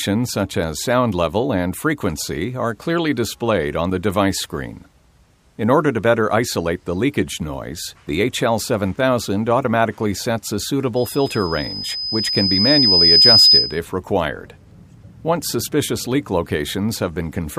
such as sound level and frequency are clearly displayed on the device screen. In order to better isolate the leakage noise, the HL7000 automatically sets a suitable filter range, which can be manually adjusted if required. Once suspicious leak locations have been